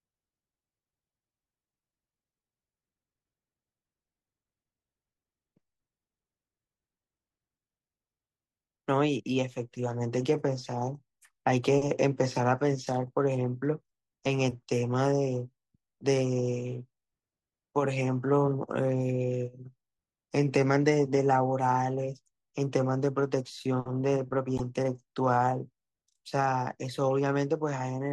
¿no? Y, y efectivamente hay que pensar, hay que empezar a pensar, por ejemplo, en el tema de, de por ejemplo, eh, en temas de, de laborales, en temas de protección de propiedad intelectual O sea, eso obviamente pues ha